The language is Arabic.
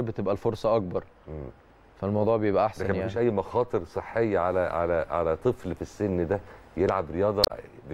بتبقى الفرصه اكبر فالموضوع بيبقى احسن لكن يعني مفيش اي مخاطر صحيه على على على طفل في السن ده يلعب رياضه